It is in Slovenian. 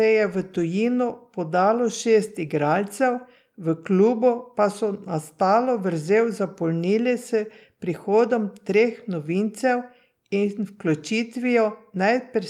je v tujino podalo šest igralcev, v klubu pa so nastalo vrzel zapolnili s prihodom treh novincev in vključitvijo